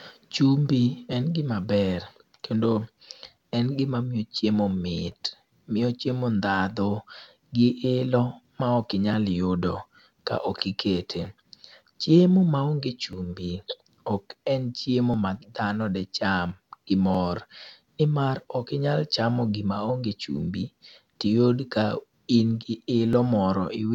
Chumbi en gima ber, kendo en gima miyo chiemo mit. Miyo chiemo ndhadhu gi ilo ma ok inyal yudo ka okikete. Chiemo ma onge chumbi ok en chiemo ma dhano di cham gi mor. Ni mar, okinyal chamo gima onge chumbi, to iyud ka in gi ilo moro, to